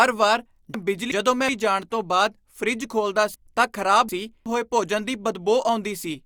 ਹਰ ਵਾਰ ਜਦੋਂ ਮੈਂ ਬਿਜਲੀ ਜਾਣ ਤੋਂ ਬਾਅਦ ਫਰਿੱਜ ਖੋਲਦਾ ਸੀ, ਤਾਂ ਖ਼ਰਾਬ ਹੋਏ ਭੋਜਨ ਦੀ ਬਦਬੋ ਆਉਂਦੀ ਸੀ।